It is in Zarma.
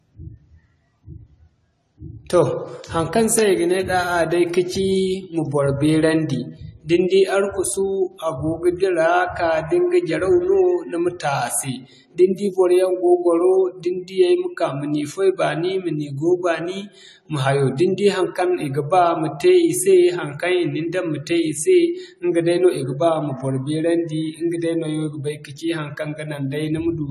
Toh haŋkaŋ se i ga ne gaha day kaci ma bor beerandi. Da ni di arkusu, a go ga dira ka da ɲga jaraw no, ni ma ta a se. Da ni di boroyaŋ go gwaro, din diyay ma ka ma ni foy baani, ma ni go baani, ma hayo. Da ni di haŋkaŋ i ga ba, ma te i se haŋkaŋ i na ni daŋ ma te i se ɲga dayno i ga ba ma bor beerandi, ŋga dayno ay wo ay ga bay kaci haŋkaŋ ga naŋ day ni ma du